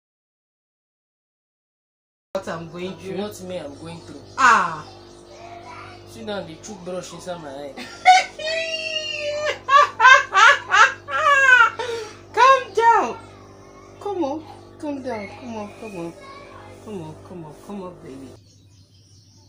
what I'm going through? not me, I'm going through. Ah. See now the truth brush inside my eye. Calm down. Come on, come down, come on, come on, come on, come on, come on, baby.